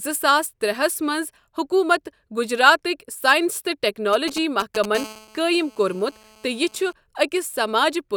زٕ ساس ترٛے ہس منٛز حکوٗمتہِ گجراتٕکۍ ساینس تہٕ ٹیکنالوجی محکمن قٲیِم کوٚرمُت تہٕ یہِ چھُ أکِس سماجہٕ